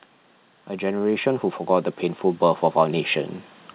a generation who forgot the painful birth of our nation